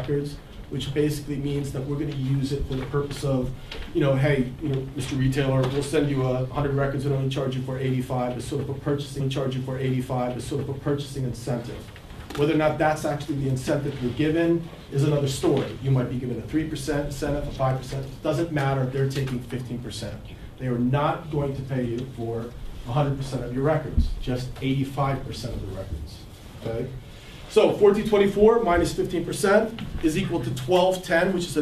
records which basically means that we're going to use it for the purpose of, you know, hey, you know, Mr. Retailer, we'll send you a 100 records and only charge you for 85 as sort of a purchasing incentive. Whether or not that's actually the incentive you're given is another story. You might be given a 3% incentive, a 5%. It doesn't matter if they're taking 15%. They are not going to pay you for 100% of your records, just 85% of the records. Okay? So 1424 minus 15% is equal to 1210, which is a